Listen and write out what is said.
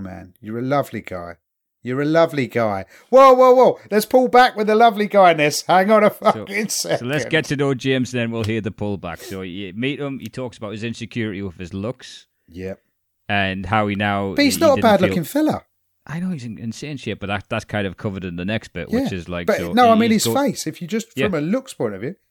man, you're a lovely guy. You're a lovely guy. Whoa, whoa, whoa. Let's pull back with the lovely guy in this. Hang on a fucking so, second. So let's get to know James, and then we'll hear the pullback. So you meet him. He talks about his insecurity with his looks. Yeah. And how he now. But he's he, not he a bad feel... looking fella. I know he's insane shit, but that, that's kind of covered in the next bit, yeah. which is like. But, so no, I mean, his go... face. If you just, from yeah. a looks point of view,